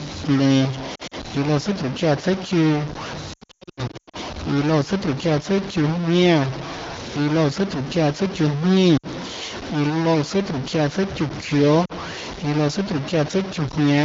nenå. iã loúã tsùà tróhå çiáã tsùâ çiúã çínã, iã loúã tsùàtróhå çiáã tsùâ çiúã ñánã. iã loúã tsùà tróhå çiáã tsùâ çiúã jñínã. iã loúã tsùà tróhå çiáã tsùâ çiúã çióâ. iã loúã tsùà tróhå çiáã raâ tsùâ çiúãjñánâ,